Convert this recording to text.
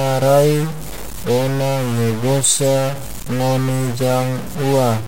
rai ona yo gosa ngone jang ua,